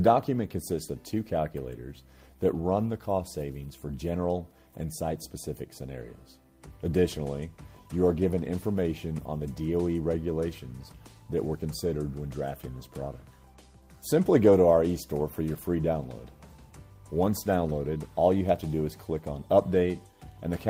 document consists of two calculators that run the cost savings for general and site-specific scenarios. Additionally, you are given information on the DOE regulations that were considered when drafting this product. Simply go to our eStore for your free download. Once downloaded, all you have to do is click on Update and the